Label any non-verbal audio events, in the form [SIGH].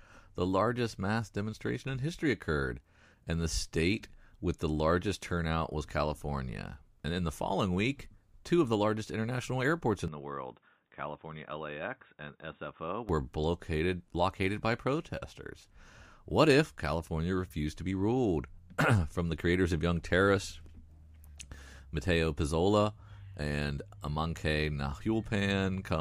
the largest mass demonstration in history occurred, and the state with the largest turnout was California? And in the following week, two of the largest international airports in the world, California LAX and SFO, were blockaded, blockaded by protesters. What if California refused to be ruled? [CLEARS THROAT] From the creators of Young Terrorists, Matteo Pizzola, and Amancay Nahuelpan